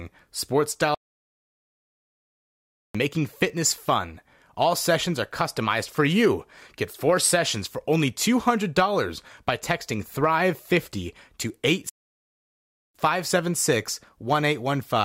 sports style making fitness fun. All sessions are customized for you. Get four sessions for only $200 by texting Thrive50 to 860 576 1815.